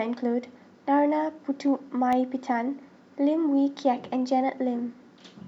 include Narana Putumaippittan Lim Wee Kiak and Janet Lim